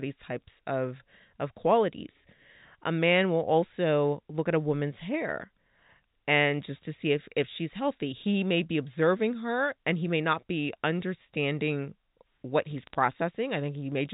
these types of of qualities a man will also look at a woman's hair and just to see if, if she's healthy. He may be observing her and he may not be understanding what he's processing. I think he may